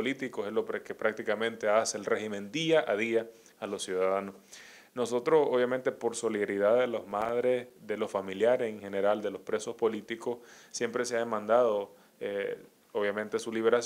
políticos es lo que prácticamente hace el régimen día a día a los ciudadanos. Nosotros, obviamente, por solidaridad de las madres, de los familiares en general, de los presos políticos, siempre se ha demandado, eh, obviamente, su